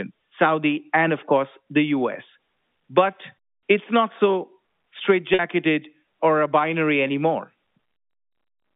Saudi, and of course the US. But it's not so straitjacketed or a binary anymore.